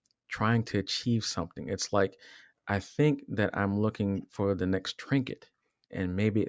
trying to achieve something. It's like I think that I'm looking for the next trinket, and maybe it